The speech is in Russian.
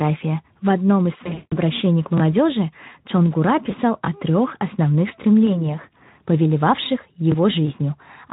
фотография. В одном из своих обращений к молодежи Чонгура писал о трех основных стремлениях, повелевавших его жизнью,